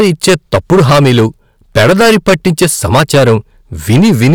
ఇచ్చే తప్పుడు హామీలు, పెడదారి పట్టించే సమాచారం విని విని